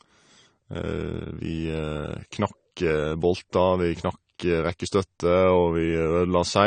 Vi knakk bolter, vi knakk rekkestøtter, og vi ødela seil.